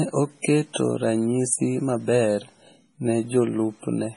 oketo ranyisi maber ne jolupne,